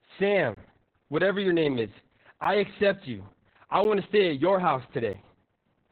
Sam, whatever your name is, I accept you. I want to stay at your house today.